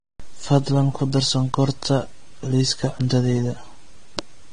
fadlan ku dar sonkorta liiska cuntadayda